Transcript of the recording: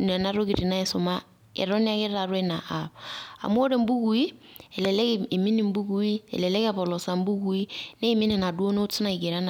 nena tokitin naaisuma etoni ake tiatua ina app amu ore ibukui, elelk imin ibukui, elelek epolosa ibukui, neimin ina duo notes naigero ena